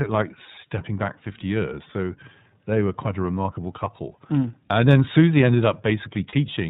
bit like stepping back 50 years. So they were quite a remarkable couple. Mm. And then Susie ended up basically teaching